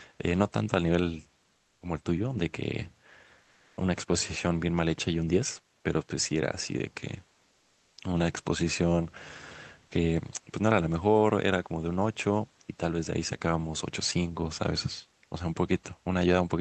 eh, no tanto al nivel como el tuyo, de que una exposición bien mal hecha y un diez pero pues sí era así de que una exposición que pues no era la mejor, era como de un 8 y tal vez de ahí sacábamos ocho cinco ¿sabes? O sea, un poquito, una ayuda un poquito.